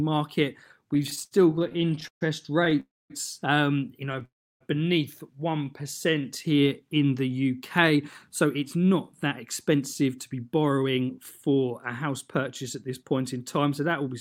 market. We've still got interest rates, um, you know, beneath one percent here in the UK. So it's not that expensive to be borrowing for a house purchase at this point in time. So that will be